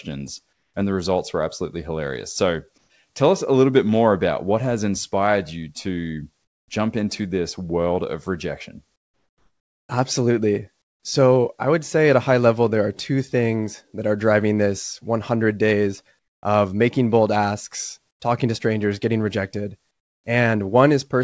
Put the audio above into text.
questions. And the results were absolutely hilarious. So tell us a little bit more about what has inspired you to jump into this world of rejection. Absolutely. So I would say at a high level, there are two things that are driving this 100 days of making bold asks, talking to strangers, getting rejected. And one is